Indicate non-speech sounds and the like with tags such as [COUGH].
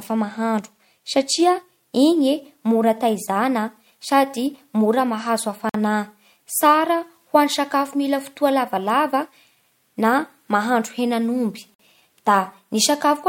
lafa mahandro satria igny e mora taizana sady mora mahazo hafanà, tsara ho an'ny sakafo mila fotoa lavalava [HESITATION] na mahandro henan'omby. Da ny sakafo